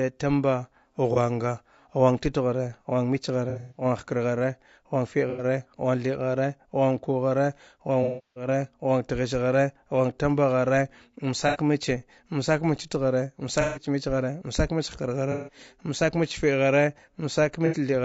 t'mba, ghangaa, ghan-titaghare, ghan mice gharai, ghang-ihkar gharai, ghang fi'i ghrai, ghang-thed ghare, ghang uthu ghare ghang, ghare, ghang tghes ghare, ghang temb-ghare, mgak-micey, mgakimice titkwe ghare, msak-micey mice ghare, msakmice nkar ghare, msak-mice fe'e ghare, msak mice th ed